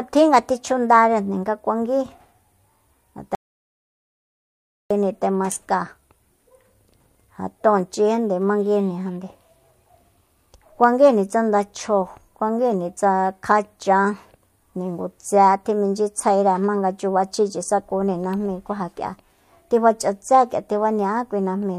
tjin nga tichjundare nga kuanguí ngat'a manguijni temascáa ja tóonchinde manguijnijande kuanguijni tsa ndachjóo kuanguíjni tsa kjachan ningutse tjiminchyitsjaere jmanga chubachjíchi sakujni najmíi ku ja k'ia tjifa'chatsé tjifaña'á kui najmíi